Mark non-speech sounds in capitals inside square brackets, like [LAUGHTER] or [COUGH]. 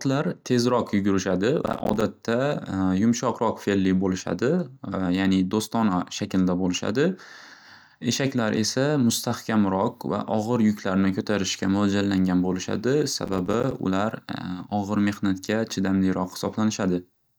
Otlar tezroq yugurishadi va odatda [HESITATION] yumshoqroq felli bo'lishadi yani do'stona shaklda bo'lishadi. Eshaklar esa mustahkamroq va og'ir yuklarni ko'tarishga mo'ljallangan bo'lishadi sababi ular [HESITATION] og'ir mehnatga chidamlioroq hisoblanishadi.